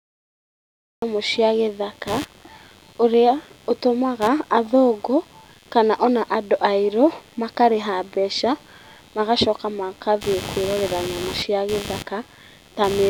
nyamũ cia gĩthaka, ũrĩa ũtũmaga athũngũ, kana ona andũ airũ, makarĩha mebca magacoka magathiĩ kwĩrorera nyamũ cia gĩthaka, ta